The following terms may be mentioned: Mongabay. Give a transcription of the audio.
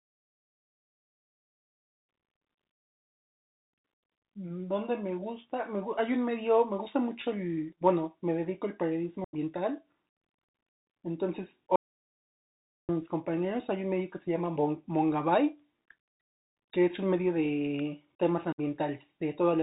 dónde me gusta, me gu- hay un medio, me gusta mucho el, bueno, me dedico al periodismo ambiental, entonces hoy mis compañeros. Hay un medio que se llama Mon- Mongabay, que es un medio de temas ambientales de toda